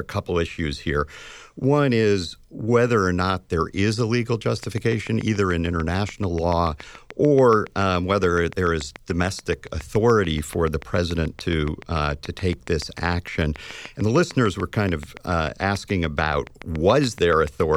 are a couple issues here. One is whether or not there is a legal justification, either in international law or um, whether there is domestic authority for the president to uh, to take this action. And the listeners were kind of uh, asking about was there authority